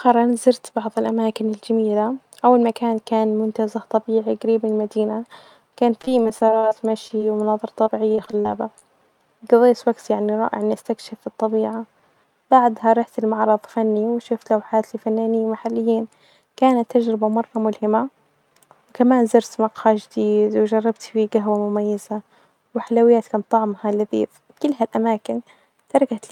مؤخرا زرت بعض الأماكن الجميلة أول مكان كان منتزه طبيعي جريب من المدينة كان فيه مسارات مشي، ومناظر طبيعية خلابة، إن أنا أستكشف الطبيعة، بعدها رحت لمعرض خاني وشفت لوحات لفنانين محليين كانت تجربة مرة ملهمة، كمان زرت مقهي جديد وجربت فية جهوة مميزة وحلويات كان طعمها لذيذ كل هالأماكن تركت